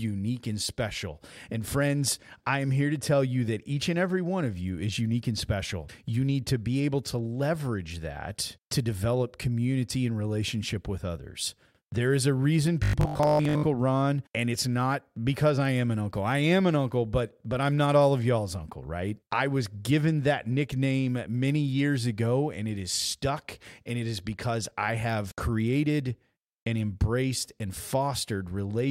unique and special. And friends, I am here to tell you that each and every one of you is unique and special. You need to be able to leverage that to develop community and relationship with others. There is a reason people call me Uncle Ron, and it's not because I am an uncle. I am an uncle, but but I'm not all of y'all's uncle, right? I was given that nickname many years ago, and it is stuck, and it is because I have created and embraced and fostered